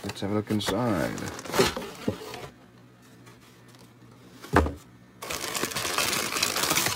Let's have a look inside.